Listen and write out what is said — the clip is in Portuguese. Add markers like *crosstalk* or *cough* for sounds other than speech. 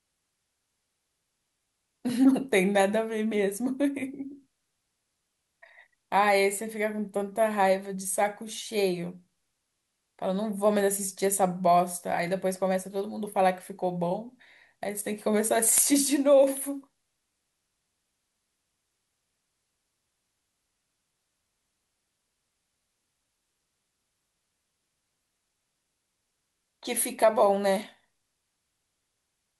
*laughs* Não tem nada a ver mesmo. *laughs* Ah, esse fica com tanta raiva de saco cheio. Fala, não vou mais assistir essa bosta. Aí depois começa todo mundo falar que ficou bom. Aí você tem que começar a assistir *laughs* de novo. Que fica bom, né?